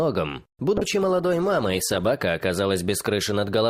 многом. Будучи молодой мамой, собака оказалась без крыши над